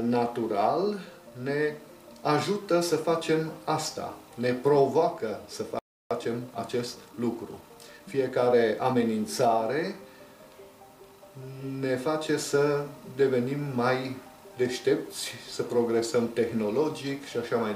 natural ne ajută să facem asta, ne provoacă să facem acest lucru. Fiecare amenințare ne face să devenim mai deștepți, să progresăm tehnologic și așa mai